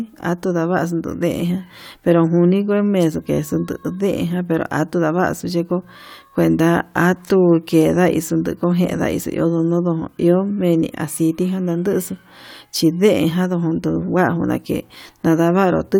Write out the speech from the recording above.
atuu ndavaxu ndejan pero nikuni menduu nuu atuu ndavxu yeko'o kuenta atuu kedaixu dekoje ndaixu iho ndo nudo iho meni acitijan nanduxu, chindenjan kuandu nakee nadavaru